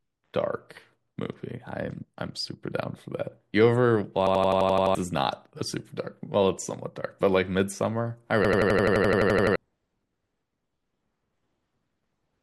dark movie. I'm, I'm super down for that. You ever watch, is not a super dark, well, it's somewhat dark, but like Midsummer? I really